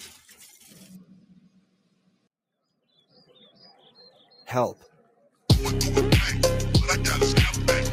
Help.